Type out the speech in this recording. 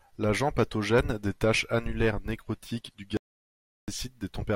L'agent pathogène des taches annulaires nécrotiques du nécessite des